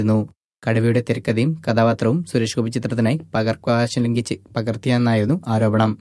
കടുവയുടെ തിരക്കഥയും കഥാപാത്രവും സുരേഷ് ഗോപി ചിത്രത്തിനായി പകർപ്പകാശം ലംഘിച്ച് പകർത്തിയെന്നായിരുന്നു ആരോപണം